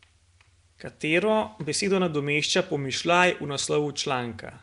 Katero besedo nadomešča pomišljaj v naslovu članka?